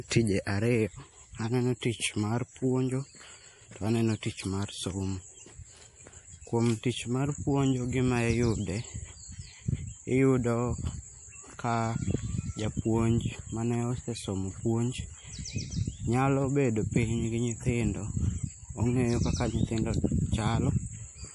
tije ariyo, aneno tich mar puonjo, to aneno tich mar somo. Kuom tich mar puonjo, gima iyude iyudo ka japuonj mane osesomo puonj, nyalo bedo piny gi nyithindo. ong'iyo kaka nyithindo chalo,